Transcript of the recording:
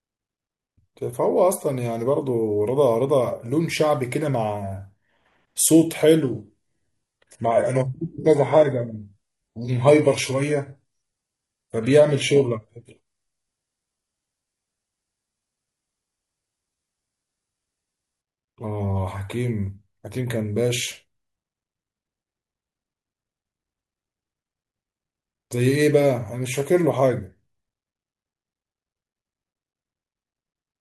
فهو اصلا يعني برضه رضا رضا لون شعبي كده مع صوت حلو مع انا في كذا حاجه ومهايبر شويه فبيعمل شغل على فكرة. اه حكيم حكيم كان باش زي ايه بقى انا مش فاكر له حاجه